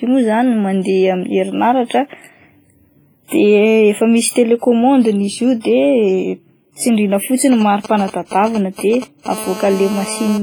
io mo zany mandeha amin'ny herinaratra ah de efa misy telekomandiny izy io de tsindriana fotsiny ny mari-pana tediavina de avoakan'ilay masinina